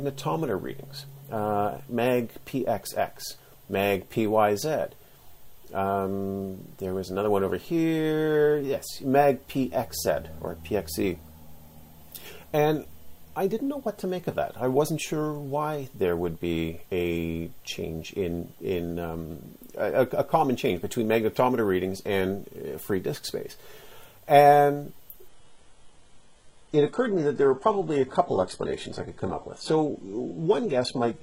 magnetometer readings, uh, mag PXX, mag PYZ. Um, there was another one over here. Yes, mag PXZ or PXE. And I didn't know what to make of that. I wasn't sure why there would be a change in in um, a, a, common change between magnetometer readings and uh, free disk space. And it occurred to me that there were probably a couple explanations I could come up with. So one guess might